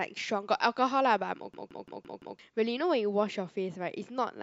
like strong got alcohol lah but I'm when really you know when you wash your face [right] it's not